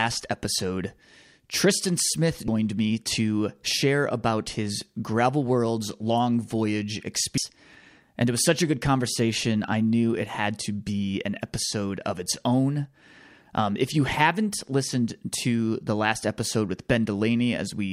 last episode, Tristan Smith joined me to share about his Gravel World's long voyage experience and it was such a good conversation. I knew it had to be an episode of its own. Um, if you haven't listened to the last episode with Ben Delaney as we